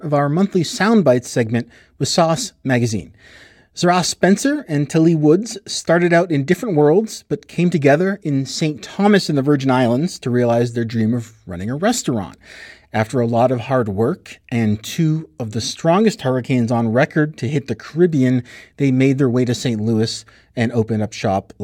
of our monthly soundbites segment with Sauce Magazine. Zara Spencer and Tilly Woods started out in different worlds, but came together in St. Thomas in the Virgin Islands to realize their dream of running a restaurant. After a lot of hard work and two of the strongest hurricanes on record to hit the Caribbean, they made their way to St. Louis and opened up shop